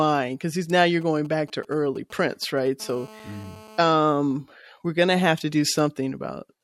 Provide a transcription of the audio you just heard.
mind because he's now you're going back to early prince right so mm. um we're gonna have to do something about